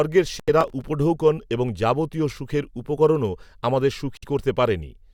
স্বর্গের সেরা উপঢৌকন এবং যাবতীয় সুখের উপকরণও আমাদের সুখী করতে পারে নি